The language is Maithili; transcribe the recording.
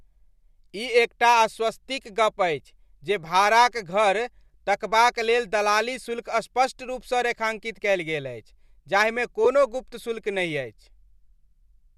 ई एकटा आश्वस्ति क गप्प अछि जे भाड़ा क घर तकबाक लेल दलाली शुल्क स्पष्ट रूपसँ रेखाङ्कित कयल गेल अछि जाहिमे कोनो गुप्त शुल्क नहि अछि।